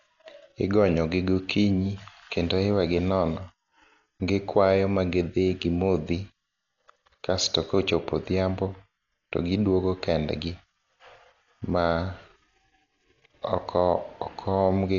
Igonyo gi gokinyi, kendo iweyo gi nono, gi kwayo ma gidhi gimodhi. Kasto kochopo odhiambo, to giduogo kendgi. Ma oko ok oomgi,